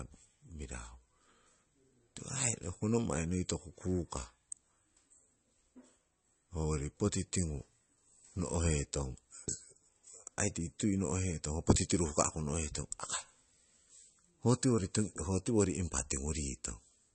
mirahu. Tiko aii hoko nommai toku kukah, hoyori poti tingu no'hetong aii oh tui no'hetong, oh poti tiru huka'ku no'hetong akai ho tiwori impa tingu ritong,